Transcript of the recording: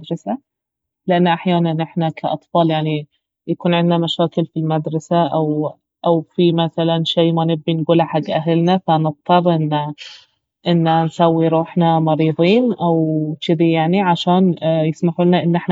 المدرسة لان أحيانا احنا كأطفال يعني يكون عندنا مشاكل في المدرسة او- او في مثلا شي ما نبي نقوله حق أهلنا فنضطر انه نسوي روحنا مريضين او جذي يعني عشان يسمحون لنا